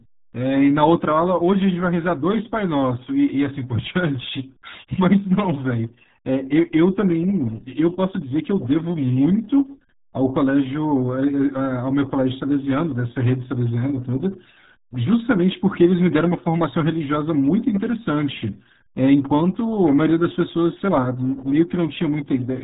É, e na outra aula, hoje a gente vai rezar dois Pai Nosso e, e assim por diante. Mas não, velho. É, eu, eu também, eu posso dizer que eu devo muito ao colégio, eh, eh, ao meu colégio salesiano, dessa rede salesiana toda. Justamente porque eles me deram uma formação religiosa muito interessante. É, enquanto a maioria das pessoas, sei lá, meio que não tinha muita ideia